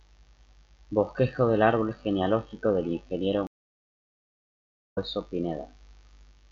Bosquejo del árbol genealógico del ingeniero Bueso Pineda.